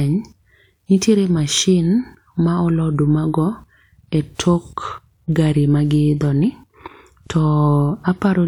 Nitiere mashin ma olo odumago e tok gari magiidhoni. To aparoni